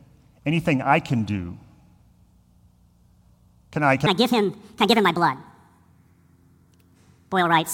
anything I can do? Can I, can I give him, can I give him my blood? Boyle writes,